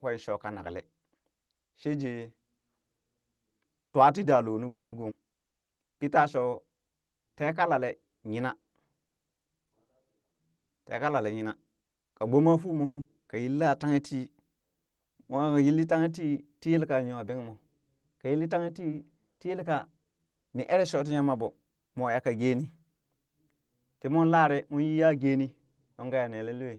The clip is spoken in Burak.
kwen shoo ka nakle, sheje twati da loo nu gong. pita shootee kalale yina. te kalale yina kagboma fuumoo. ka yilla tanghe tii, moo yilli tanghe tii ti yelkan nyabengmoo, kayil tanghetii ti yelka ni eree shooti yama ɓoo. moo yika gee nii, timon lare moon yi ya geeni nunka ya nele loo.